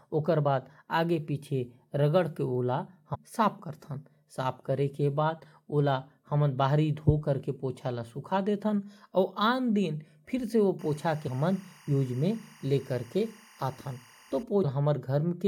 डूबा के पूछा कर थी और फिर ओके सूखा दे थी दुसर दिन फिर उपयोग में ला